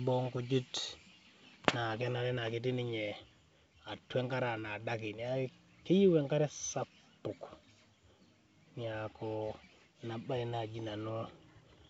onkujit naa kenare naa ketii ninye atua enkare anaa adake , neaku keyieu enkare sapuk .